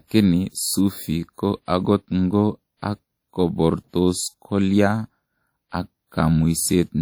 Lakini Sufii ko agot ng'o ak kobortos kolya ak kamuiset